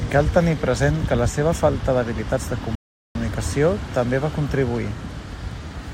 Cal tenir present que la seva falta d'habilitats de comunicació també va contribuir.